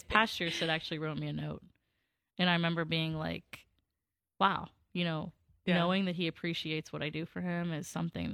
pastor said actually wrote me a note, and I remember being like, "Wow, you know, yeah. knowing that he appreciates what I do for him is something